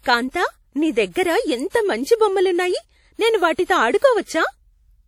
కాంతా, నీ దగ్గర ఎంత మంచి బొమ్మలున్నాయి. నేను వాటితో ఆడుకోవచ్చా?